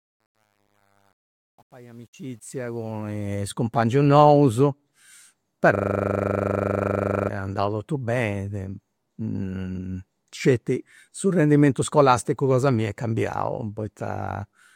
torrai a fai amicizia cun is cumpangius nous, però andau totu beni, sceti su rendimentu scolasticu cosa mia est cambiau poita